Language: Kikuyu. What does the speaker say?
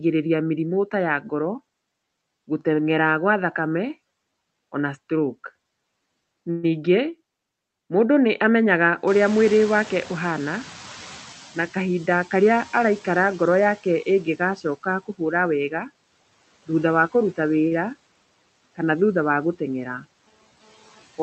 kũrigĩrĩria mĩrimũ ta ya ngoro, gũteng'era gwa thakame ona stroke. Ningĩ mũndũ nĩamenyaga ũrĩa mwĩrĩ wake ũhana, na kahinda karĩa araikara ngoro yake ĩngĩgacoka kũhũra wega thuutha wa kũruta wĩra kana thuutha wa gũteng'era. O